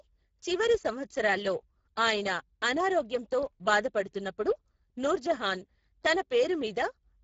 చివరి సంవత్సరాల్లో ఆయన అనారోగ్యంతో బాధపడుతున్నప్పుడు నూర్జహాన్ తన పేరు మీద